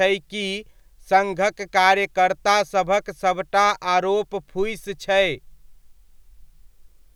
छै कि सङ्घक कार्यकर्तासभक सभटा आरोप फुसि छै।